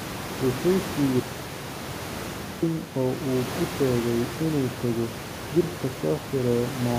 Wuxuu siiyey shilin oo u sheegay inuu tago jirka soo xiro